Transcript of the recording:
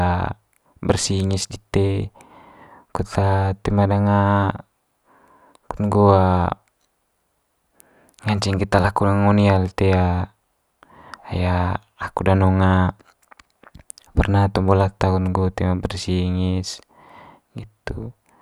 bersi ngis dite, kut toe ma danga kut nggo nganceng keta lako ngo nia lite ai aku danong perna tombo lata hot nggo toe ma bersi ngis nggitu.